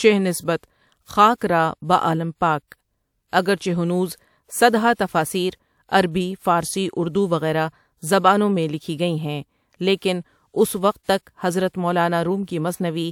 چہ نسبت خاک را با عالم پاک اگرچہ ہنوز صدہا تفاسیرعربی، فارسی، اردووغیرہ زبانوں میں لکھی گئی ہیں لیکن اسوقت تک حضرت مولانا روم کی مثنوی